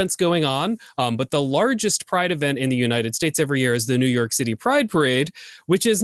events going on, um, but the largest Pride event in the United States every year is the New York City Pride Parade, which is